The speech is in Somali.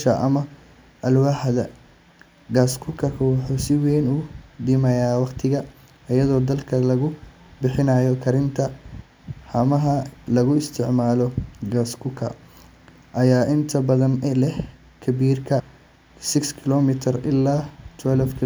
ama alwaaxda, gas cooker wuxuu si weyn u dhimayaa waqtiga iyo dadaalka lagu bixinayo karinta. Haamaha lagu isticmaalo gas cooker ayaa inta badan leh cabbirka six kilograms ilaa twelve